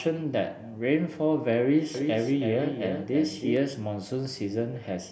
cautioned that rainfall varies every year and this year's monsoon season has